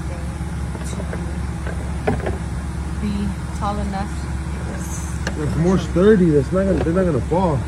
to be tall enough. It's more sturdy. That's not gonna, they're not gonna fall.